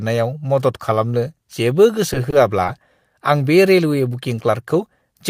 नागिरनायाव मदद खालामनो जेबो गोसो होआब्ला आं बे रेलवे बुकिं क्लार्कखौ